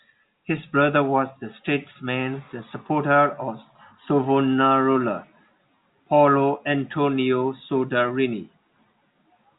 His brother was the statesman and supporter of Savonarola, Paolo Antonio Soderini.